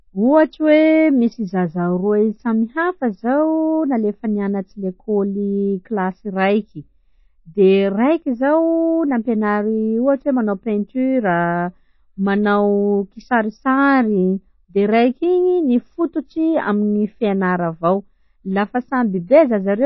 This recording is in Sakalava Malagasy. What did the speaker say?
Ohatsy hoe misy zaza roe samihafa zô nalefa nianatsy lekôly kilasy raiky, de raiky zô nampianary ohatsy hoe manao peinture a, manao kisarisary, de raiky io mifototsy aminy fianara avao, lafa samby be zaza reo